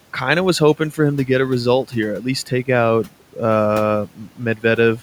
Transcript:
kind of was hoping for him to get a result here, at least take out uh, Medvedev,